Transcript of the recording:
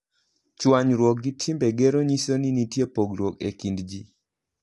Chwanyruok gi timbe gero nyiso ni nitie pogruok e kind ji.